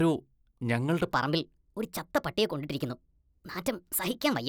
ഞങ്ങള്‍ടെ പറമ്പില്‍ ഒരു ചത്ത പട്ടിയെ കൊണ്ടിട്ടിരിക്കുന്നു, നാറ്റം സഹിക്കാന്‍ വയ്യ.